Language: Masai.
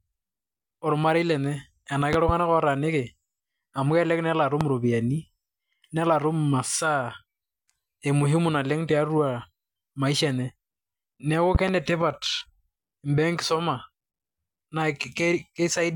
ormarei lenye enaa keltunga'na otaaniki amu kelelek naa elo atum iropiani neloo atum imasaa ee muhimu naleng tiatua maisha enye. Neeku kenetipat ibaa enkisuma na kisaidia